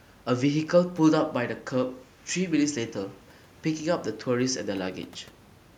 A vehicle pulled up by the kerb three minutes later picking up the tourists and their luggage